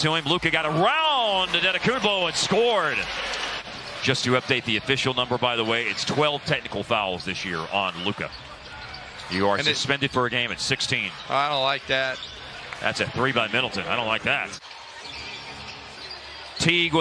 to him. Luka got around Dedekudlo and scored. Just to update the official number, by the way, it's 12 technical fouls this year on Luka. You are and suspended it, for a game at 16. I don't like that. That's a three by Middleton. I don't like that. Teague with